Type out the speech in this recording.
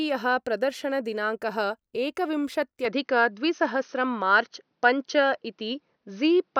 प्रदर्शनदिनाङ्कः एकविंशत्यधिक द्विसहस्रं मार्च् पञ्च इति ज़ी